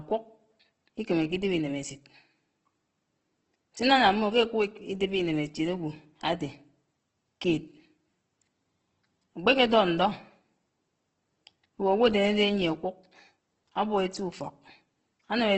ákuk ikémék'ídéb ínémésit. Sínám ná mmò ké ákuk ídébé ínéméschid ágwo ádé, kéd; ákpéké ádó ndó, éwo ké ágwodén ádé áyié ákuk, ábub éti ufók, ánám